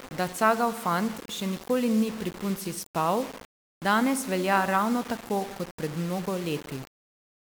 da cagav fant še nikoli ni pri punci spal, danes velja ravno tako kot pred mnogo leti.